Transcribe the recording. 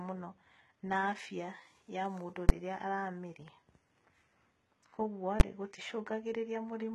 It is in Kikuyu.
mũno na afya ya mũndũ rĩrĩa aramĩrĩa. Koguo rĩ gũticũngagĩrĩria mũrimũ